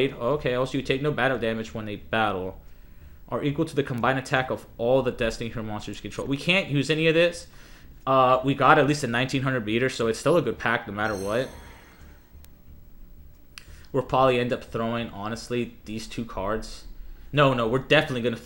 Okay, also you take no battle damage when they battle. Are equal to the combined attack of all the Destiny Hero monsters control. We can't use any of this. Uh, we got at least a 1900 beater, so it's still a good pack no matter what. We'll probably end up throwing, honestly, these two cards. No, no, we're definitely going to